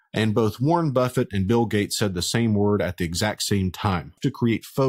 And both Warren Buffett and Bill Gates said the same word at the exact same time to create